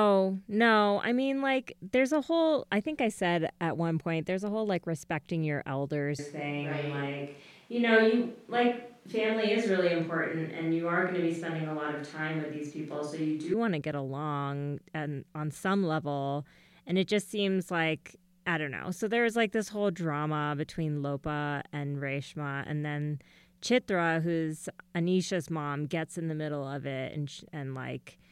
Oh, no. I mean, like, there's a whole, I think I said at one point, there's a whole, like, respecting your elders thing. Right. And, like, you know, you, like, family is really important and you are going to be spending a lot of time with these people. So you do want to get along and on some level. And it just seems like, I don't know. So there's, like, this whole drama between Lopa and Reshma. And then Chitra, who's Anisha's mom, gets in the middle of it and, and like,